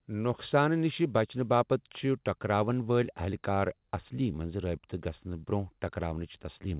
نۄقصانہٕ نِش بچنہٕ باپتھ چھِ ٹکراوَن وٲلۍ اہلہِ کار اصلی منٛز رٲبطہٕ گژھَنہٕ برٛونٛہہ ٹکراونٕچ تسلیم